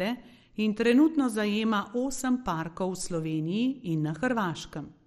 in trenutno zajema osem parkov v Sloveniji in na Hrvaškem.